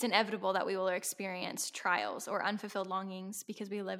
inevitable that we will experience trials or unfulfilled longings because we live